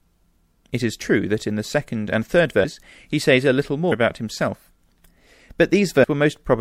It is true that in the second and third verses he says a little more about himself, but these verses were most